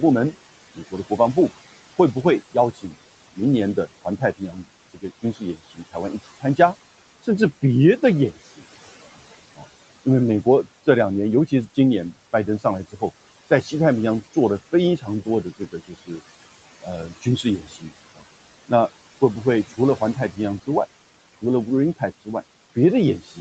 部门、美国的国防部会不会邀请明年的环太平洋这个军事演习，台湾一起参加，甚至别的演习。哦，因为美国这两年，尤其是今年拜登上来之后，在西太平洋做了非常多的这个就是呃军事演习啊。那会不会除了环太平洋之外？除了 r i n Pack 之外，别的演习